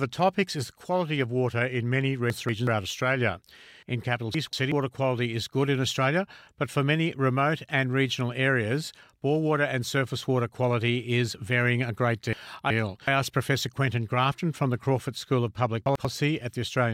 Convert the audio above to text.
the topics is quality of water in many regions throughout Australia. In capital cities, water quality is good in Australia, but for many remote and regional areas, bore water and surface water quality is varying a great deal. I asked Professor Quentin Grafton from the Crawford School of Public Policy at the Australian